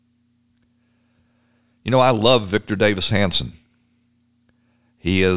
You know, I love Victor Davis Hanson. He is